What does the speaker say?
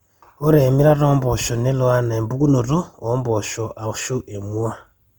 ore emirata oompoosho nelo enaa empukunoto oompoosho aashu emua